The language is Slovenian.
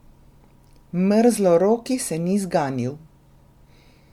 Mrzloroki se ni zganil.